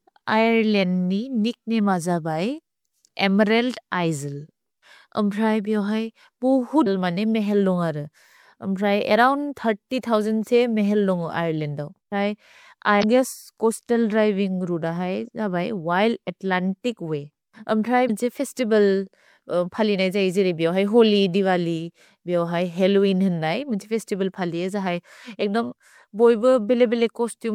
Ireland नि निक्ने मज बै एमेरल्द् इस्ले। अम् प्रए बिओ है पोहुत् मने मेहेल् लुन्ग र। अम् प्रए अरोउन्द् तीस, शून्य से मेहेल् लुन्ग इरेलन्द् दौ। लोन्गेस्त् चोअस्तल् द्रिविन्ग् रोउते द है, ज बै विल्द् अत्लन्तिच् वय्। अम् प्रए मुन्से फेस्तिवल् फलिने ज इजेरे बिओ है, होलि, दिवलि, बिओ है, हल्लोवीन् न है मुन्से फेस्तिवल् फलिने ज है, एक्दोम् बोइब बिले बिले कोस्त्युम्